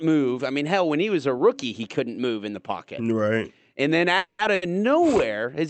move. I mean, hell, when he was a rookie, he couldn't move in the pocket. Right. And then out of nowhere, his